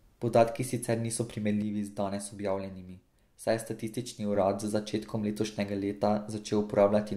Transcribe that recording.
Podatki sicer niso primerljivi z danes objavljenimi, saj je statistični urad z začetkom letošnjega leta začel uporabljati